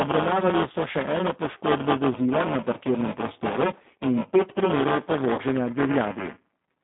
Obravnavali so še eno poškodbo vozila na parkirnem prostoru in pet primerov povoženja divjadi.